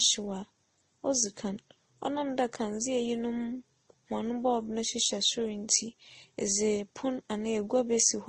ahyew a, odzi kan, ͻnam dɛ kandzea yinom hͻn bulb no hyehyɛ sor ntsi edze pon anaa egua besi hͻ